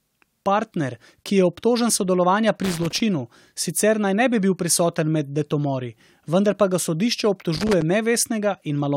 Partner, ki je obtožen sodelovanja pri zločinu, sicer naj ne bi bil prisoten med detomori, vendar pa ga sodišče obtožuje nevestnega in